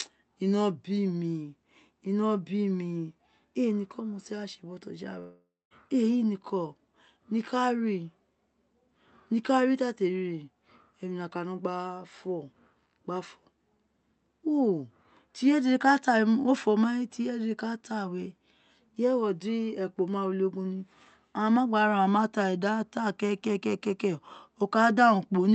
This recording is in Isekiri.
ino bi mi ino bi mi ee niko mo si ra tsi ee niko mo si ra tsiee riri emi noka gha fo gba fo o ti heye dede ks ta we mo fo ti irenye dede ka ta we mo ka jold din ekpo meegua we ni a ina gbara urun di a ta kekeke ke o kada urun kporo